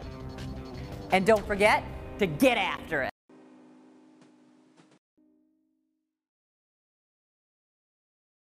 And don't forget to get after it.